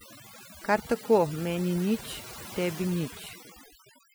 Kar tako, meni nič, tebi nič.